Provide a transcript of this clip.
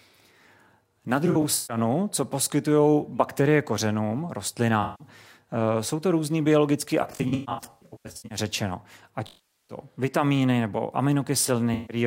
Na druhou stranu, co poskytují bakterie kořenům, rostlinám, eh, jsou to různé biologicky aktivní látky, obecně řečeno. Ať vitamíny nebo aminokyseliny, které